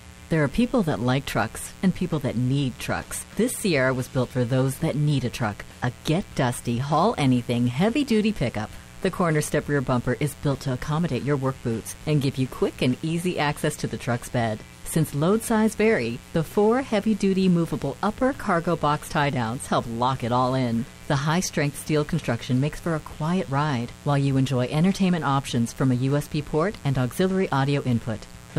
There are people that like trucks and people that need trucks. This Sierra was built for those that need a truck, a get dusty, haul anything, heavy duty pickup the corner step rear bumper is built to accommodate your work boots and give you quick and easy access to the truck's bed. Since load size vary, the four heavy-duty movable upper cargo box tie-downs help lock it all in. The high-strength steel construction makes for a quiet ride, while you enjoy entertainment options from a USB port and auxiliary audio input. The